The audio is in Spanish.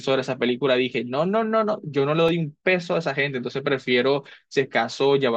hizo de esa película, dije, no, no, no, no, yo no le doy un peso a esa gente, entonces prefiero, si acaso,